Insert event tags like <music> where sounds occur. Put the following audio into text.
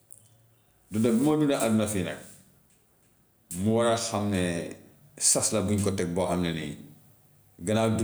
Dund bi moo dund adduna fii nag <noise> mu war a xam ne sas la bu ñu ko teg boo xam ne ni gannaaw